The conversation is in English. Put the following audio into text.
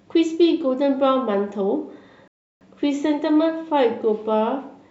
Crispy Golden Brown Mantou Chrysanthemum Fried Garoupa